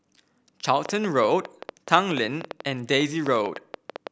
Charlton Road Tanglin and Daisy Road